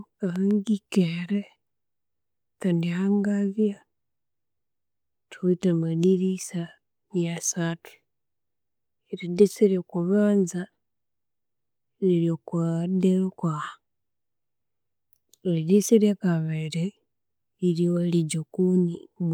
ahengikere kandi ahangabya, thuwithe amadirisa nia'asaathu; eridirisa eryo kubanza liri okwa diiro kwaha, eridirisa erya kabiiri rirye ahali ejokoni